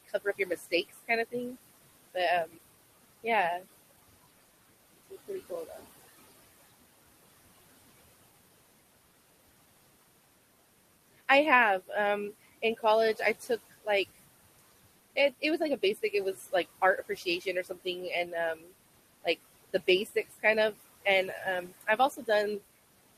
cover up your mistakes kind of thing. But um yeah, seems pretty cool though. I have. Um, in college, I took like it, it was like a basic. It was like art appreciation or something, and um, like the basics kind of. And um, I've also done